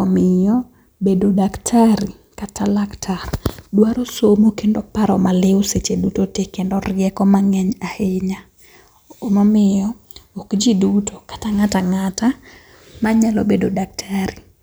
omiyo bedo daktari kata laktar dwaro somo kendo paro maliw seche duto te kendo rieko mang'eny ahinya emomiyo ok ji duto kata ng'atangata manyalo bedo daktari.